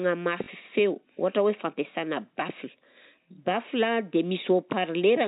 magnamafy feo ohatra hoe fampiasana baffle, baffle a dia misy haut parlera